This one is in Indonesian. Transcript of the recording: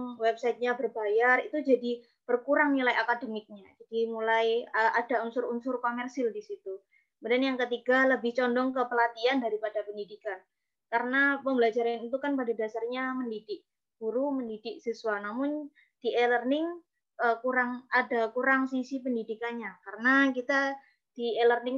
websitenya berbayar, itu jadi berkurang nilai akademiknya. Jadi mulai uh, ada unsur-unsur komersil di situ. Kemudian yang ketiga lebih condong ke pelatihan daripada pendidikan. Karena pembelajaran itu kan pada dasarnya mendidik guru, mendidik siswa. Namun di e-learning uh, kurang ada kurang sisi pendidikannya karena kita di e-learning